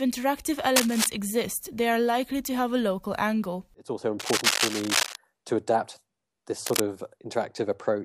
interactive elements exist, they are likely to have a local angle. It's also important for me to adapt this sort of interactive approach